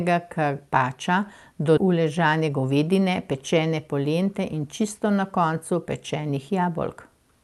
karpača, do uležane govedine, pečene polente in čisto na koncu, pečenih jabolk.